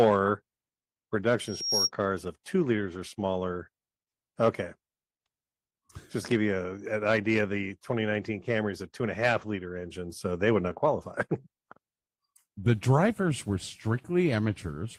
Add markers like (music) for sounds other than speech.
or production sport cars of two liters or smaller. Okay. Just give you a, an idea the 2019 Camry is a two and a half liter engine, so they would not qualify. (laughs) the drivers were strictly amateurs